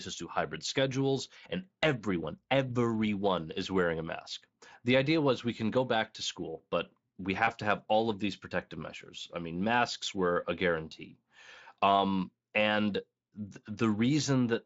do hybrid schedules, and everyone, everyone is wearing a mask. The idea was we can go back to school, but we have to have all of these protective measures. I mean, masks were a guarantee. Um, and th- the reason that